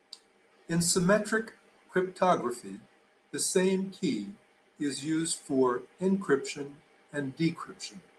In symmetric cryptography the same key is used for encryption and decryption.